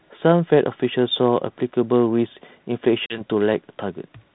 some fed officials saw applicable risk inflation to lag target